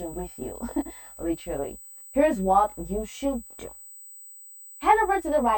with you, literally. Here's what you should do. Head over to the right